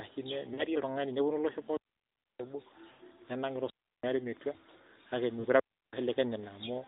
neari oltungani nepurisho nelotu nenang olosho pooki nearietua kake